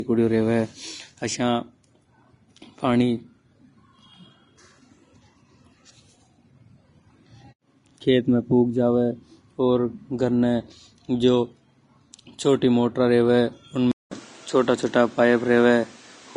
जावे। आसा फणी खेत में पग जावे। गन्ने जो छोटी मोटरा रेवे जीमे छोटा पाइप रेवे।